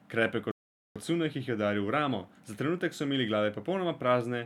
Krepek odsunek jih je udaril v ramo, za trenutek so imeli glave popolnoma prazne,